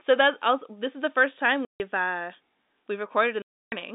So that's also, this is the first time we've uh, we've recorded in morning.